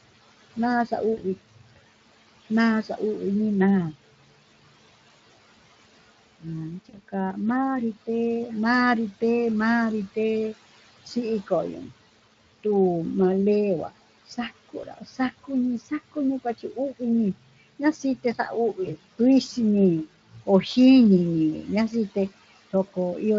chaxa uhí, na'á xa'a uhí na'á ha choká manrí té manrí té manrí té xin koyón, tuu malenguá xakunrá xakuñí xakuñi kuaxhí uñí ña'a xhite xa'a uhí tuí xiñii ojiñi miña'a xité xoko ihó